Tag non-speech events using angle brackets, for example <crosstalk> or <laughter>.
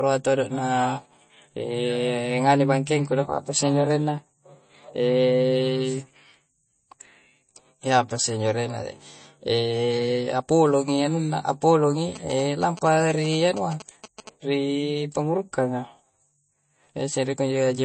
aatu'naa <hesitation> ngaane fa kengku do apa seren'na. <hesitation> yapa seng yore'na <hesitation> apolong'i anunna apolo ngi' <hesitation> lampari yanua, rii' pongurukkang'a yeserre ko njo